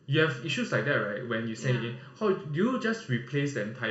you have issues like that right when you send in how do you just replace the entire